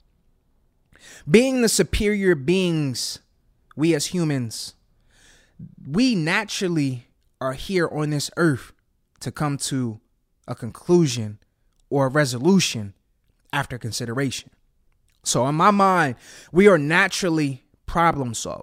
Being the superior beings we as humans, we naturally are here on this earth to come to a conclusion or a resolution after consideration. So, in my mind, we are naturally problem